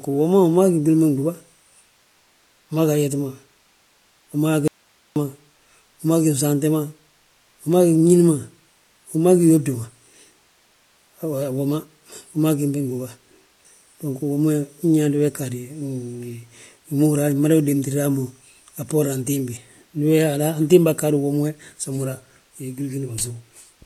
uwom ma wi maa gí gwili ma gdúba, wi ma gí ayeti ma, wi maa gí ma, wi maa gí fnsaanti ma, wi maa gí gñín ma, wi maa gí yóbdi ma, uwoma wi maa gembe gdúba, uwoma nñaande wee ggaadi wi ma húri yaa hali ma wi démtira hammu a bboora antimbi. Ndi we Haala, antimbaa ggaadi guŋ we so uhúra gwili gilli ma sów.